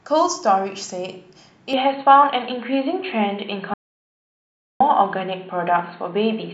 Cold Storage said it has found an increasing trend in more organic products for babies